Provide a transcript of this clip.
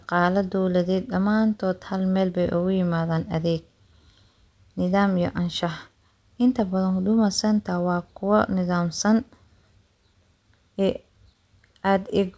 shaqaala dowladeed dhamaantood halmeel bey ugu imadaan adeeg, nidaam iyo anshax intabadan huduma centre waa kuwo nidaamsan,